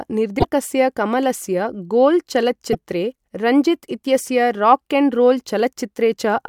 निर्देशकस्य कमलस्य गोल् चलच्चित्रे, रञ्जित इत्यस्य राक् एण्ड् रोल् चलच्चित्रे च